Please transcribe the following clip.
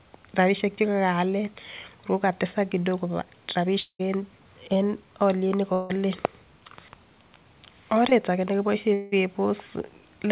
rabishek chekokaalen okatesak kidogo rabishek en oliet nekiilen. Oret age nekiboishen sikebos